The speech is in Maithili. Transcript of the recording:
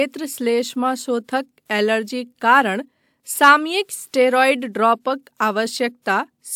नेत्रश्लेष्माशोथक एलर्जीक कारण सामयिक स्टेरॉयड ड्रॉपक आवश्यकता